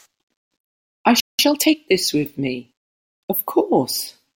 I shall take this with me, of course.